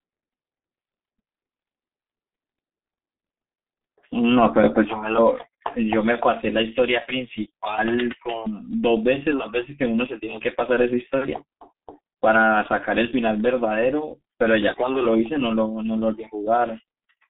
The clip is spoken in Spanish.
No, pero pues yo me lo, yo me pasé la historia principal con dos veces, las veces que uno se tiene que pasar esa historia para sacar el final verdadero, pero ya cuando lo hice no lo, no lo volví a jugar.